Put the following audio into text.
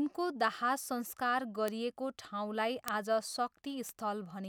उनको दाहसंस्कार गरिएको ठाउँलाई आज शक्तिस्थल